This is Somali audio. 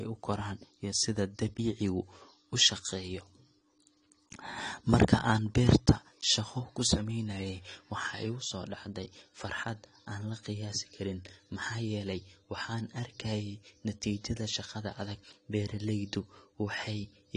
u koraan iyo sida dabiicigu u shaqeeyo. Markii aan beerta shaqo ku samaynayay, waxaa igu soo dhacday farxad aan la qiyaasi karin, maxaa yeelay waxaan arkayay natiijada shaqada adag. Beeralaydu waxay